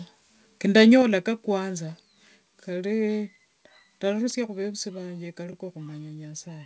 kendanyola ka kakwanza ndarusia khuvevusi vanje kari kokhumanya nyasaye,